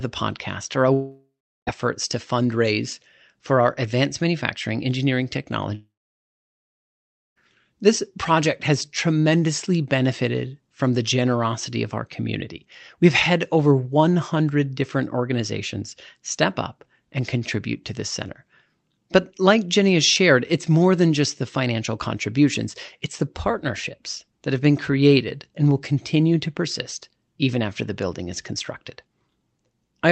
the podcast are efforts to fundraise for our Advanced Manufacturing, Engineering Technology, This project has tremendously benefited from the generosity of our community. We've had over 100 different organizations step up and contribute to this center. But like Jenny has shared, it's more than just the financial contributions, it's the partnerships that have been created and will continue to persist even after the building is constructed. I